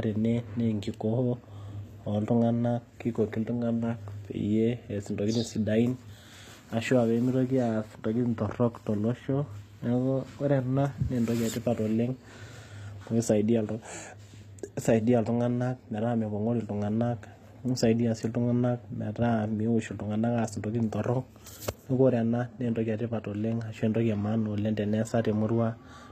tene naa enkikoo oltung'anak, kikoki iltung'anak peyie ees intokitin sidain ashu pee mitoki aas intokitin torok tolosho. Neeku kore ena naa entoki etipat oleng' amu kisaidia iltung'anak metaa mepong'ori iltung'anak, nisaidia sii iltung'anak metaa miush iltung'anak aas intokitin torok. Neeku ore ena naa entoki etipat oleng' ashu entoki e maana oleng' teneesa temurrua